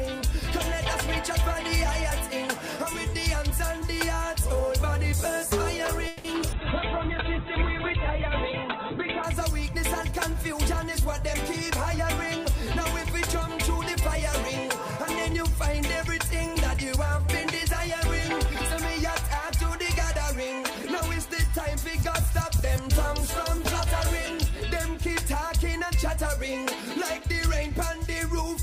ring Like the rain pan the roof